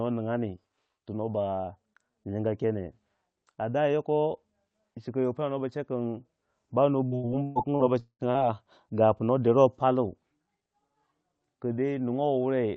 no ningyani pu nuwa ba nyinga kene, a daya yoko cika yo pna kin banoba wun pkngiu noba cekin a a ga pu no dero palu ki dei ningo wurai